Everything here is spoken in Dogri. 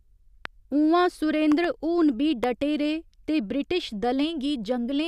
उ'आं, सुरेंद्र हून बी डटे रेह् ते ब्रिटिश दलें गी जंगलें